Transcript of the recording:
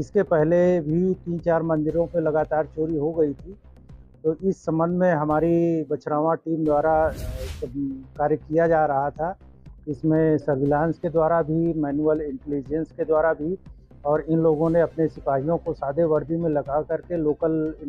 इसके पहले भी तीन चार मंदिरों पर लगातार चोरी हो गई थी तो इस संबंध में हमारी बछरावा टीम द्वारा कार्य किया जा रहा था इसमें सर्विलांस के द्वारा भी मैनुअल इंटेलिजेंस के द्वारा भी और इन लोगों ने अपने सिपाहियों को सादे वर्दी में लगा करके लोकल